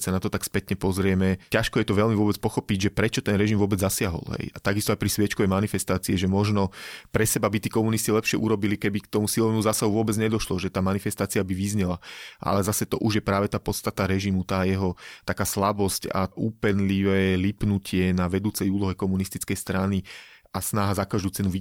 sa na to tak spätne pozrieme, ťažko je to veľmi vôbec pochopiť, že prečo ten režim vôbec zasiahol. Hej. A takisto aj pri sviečkovej manifestácii, že možno pre seba by tí komunisti lepšie urobili, keby k tomu silovnú zásahu vôbec nedošlo, že tá manifestácia by vyznela. Ale zase to už je práve tá podstata režimu, tá jeho taká slabosť a úpenlivé lipnutie na vedúcej úlohe komunistickej strany a snaha za každú cenu